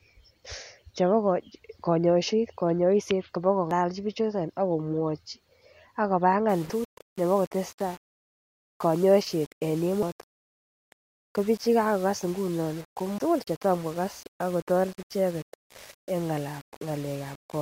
chebo kanyoiset koba koba kongolchi bichoton ak komwachi ako kobangan betut nebo kotestai kanyoiset en choton ko bik Che kagogas inguno komwochin tugul Che Tom kogas ak kotoret icheget en ngalekab